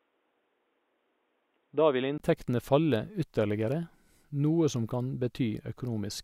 Da vil inntektene falle ytterligere, noe som kan bety økonomisk